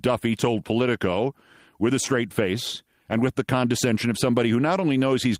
Duffy told Politico, with a straight face, and with the condescension of somebody who not only knows he's